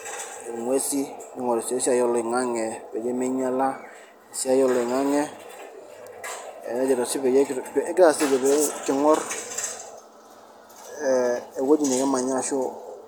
ing'uesi, ning'ori sii esiai oloing'ang'e peyie minyala esiai oloing'ang'e, nejoito sii um peyie kiing'or ee ewoji nekimanya ashu